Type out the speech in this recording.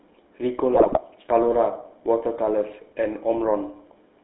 Ricola Colora Water Colours and Omron